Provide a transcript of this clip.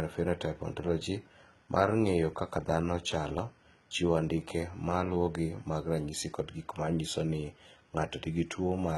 Phenotype Ontology mar ng�eyo kaka dhano chalo, chiwo andike ma luwogi mag ranyisi kod gik ma nyiso ni ng�ato nigi tuo mar